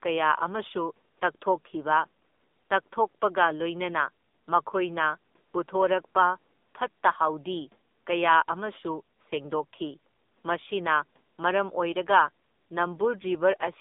ꯀꯌꯥ ꯑꯃꯁꯨ ꯇꯛꯊꯣꯛꯈꯤꯕ, ꯇꯛꯊꯣꯛꯄꯒ ꯂꯣꯏꯅꯅ ꯃꯈꯣꯏꯅ ꯄꯨꯊꯣꯔꯛꯄ ꯐꯠꯇ ꯍꯥꯎꯗꯤ ꯀꯌꯥ ꯑꯃꯁꯨ ꯁꯦꯡꯗꯣꯛꯈꯤ, ꯃꯁꯤꯅ ꯃꯔꯝ ꯑꯣꯏꯔꯒ ꯅꯝꯕꯨꯜ ꯔꯤꯕꯔ